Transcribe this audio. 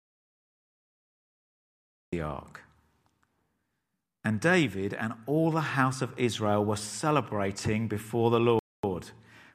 the ark. And David and all the house of Israel were celebrating before the Lord